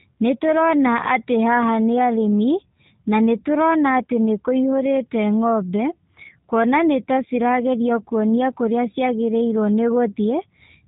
nĩ tũrona atĩ haha nĩ arĩmi, na nĩ tũrona atĩ nĩ kũihũrĩte ng'ombe, kuona nĩ ta ciragerio kuonia kũrĩa ciagĩrĩirwo nĩ gũthiĩ,